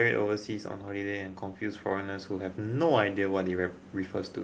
it overseas on holiday and confuse foreigners who have no idea what it refers to